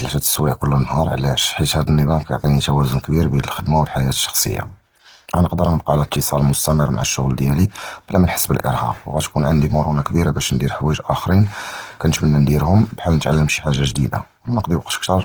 תְּלַאתָּה דִי סְוַאיְע כֻּּל נַהָאר, עַלַאש? חִית הַדִּי הַנִּזָּאם קִיְעַטִי תְּוַאזוּן כְּבִיר בֵּין הַשּוּגְ'ל וְהַחַיַאת הַשְּחַחְסִיָּה, קִנְבְּקִי עַל אִיתִּצָאל מַעַ הַשּוּגְ'ל דִיַּלִי בְּלָא מַא נִחַסּ בְּאַל־אַרְהַאק, וְעַנְדוּ בְלַאסְתּוּ מֻרְנָה כְּבִירָה בַּאש נִדִּיר חַוַאיְג אַחְרִין קִנְתַמַּנّى נִדִּירְהוּם כִּיפַאש נִתְעַלַּם שִי חַאגָה גְּדִידָה, וְלָא נִקְדַּר נִפְצִּי ווַקְת כִּתַּר